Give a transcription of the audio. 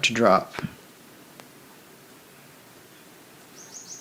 to drop